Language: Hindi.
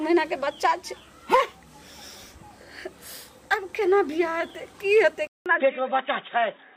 महीना के बच्चा छै अब केना बियाह हेतै की हते केना पेट में बच्चा छै